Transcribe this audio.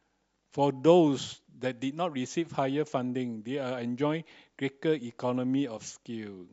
for those that did not receive higher funding they are enjoying greater economy of scale